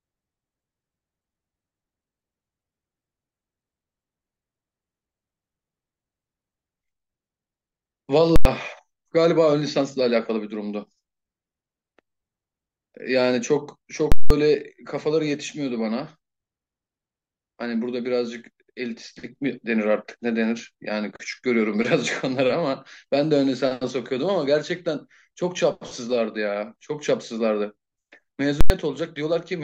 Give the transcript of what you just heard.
Valla galiba ön lisansla alakalı bir durumdu. Yani çok çok böyle kafaları yetişmiyordu bana. Hani burada birazcık elitistlik mi denir artık ne denir? Yani küçük görüyorum birazcık onları ama ben de ön lisans okuyordum ama gerçekten çok çapsızlardı ya. Çok çapsızlardı. Mezuniyet olacak. Diyorlar ki